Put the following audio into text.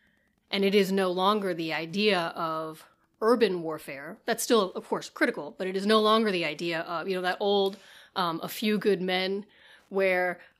and it is no longer the idea of urban warfare. That's still, of course, critical, but it is no longer the idea of, you know, that old um, A Few Good Men where